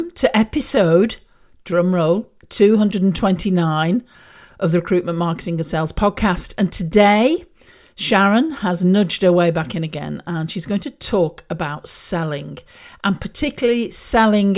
to episode, drumroll, 229 of the Recruitment Marketing and Sales podcast. And today Sharon has nudged her way back in again and she's going to talk about selling and particularly selling